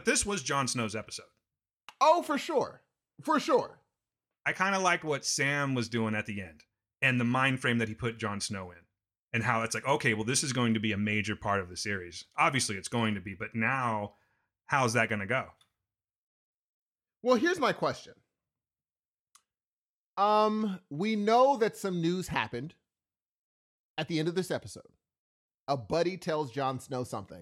this was Jon Snow's episode. Oh, for sure, for sure. I kind of liked what Sam was doing at the end and the mind frame that he put Jon Snow in and how it's like, okay, well, this is going to be a major part of the series. Obviously, it's going to be, but now how's that going to go? Well, here's my question. Um, we know that some news happened at the end of this episode. A buddy tells Jon Snow something.